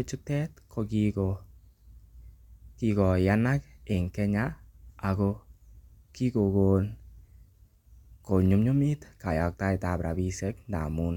chutet ko kigoyanak en Kenya ago kigon konyunyumit kayaktaet ab rabishek ndamun